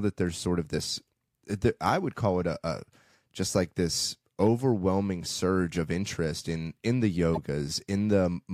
that there's sort of this I would call it a, a just like this overwhelming surge of interest in in the yogas, in the